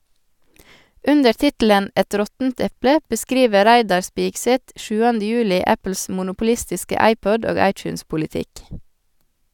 Under tittelen «Et råttent eple» beskriver Reidar Spigseth 7. juli Apples monopolistiske iPod- og iTunes-politikk.